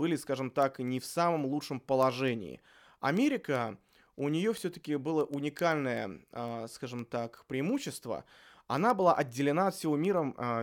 были, скажем так, не в самом лучшем положении. Америка, у нее все-таки было уникальное, а, скажем так, преимущество. Она была отделена от всего мира а,